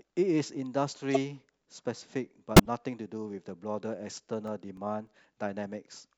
it is industry specific but nothing to do with the broader external demand dynamics